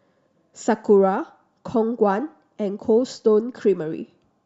Sakura Khong Guan and Cold Stone Creamery